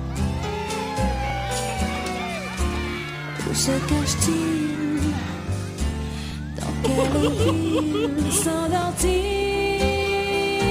Où se cache-t-il Dans quelle île s'endort-il